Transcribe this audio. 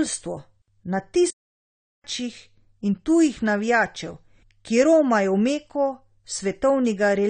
na tisoče domačih in tujih navijačev, ki romajo v meko svetovnega